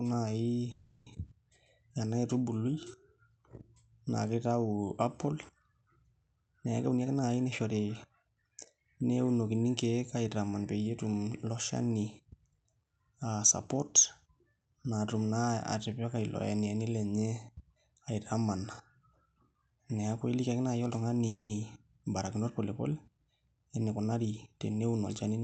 naai ena aitubului, naa kejo aaku ene apple neekuini ake naaji nishori. neunokini. nkeek aitaman, pee etum ilo shani support natum naa atipika ilo oinieni lenye, aitamana. neeku pee iliki ake naaji oltungani ibarakinot polepole enikunari pee eun olchani lenye